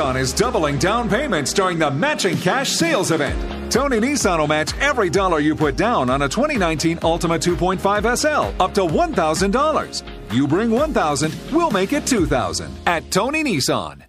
is doubling down payments during the Matching Cash Sales Event. Tony Nissan will match every dollar you put down on a 2019 Altima 2.5 SL up to $1,000. You bring 1,000, we'll make it 2,000 at Tony Nissan.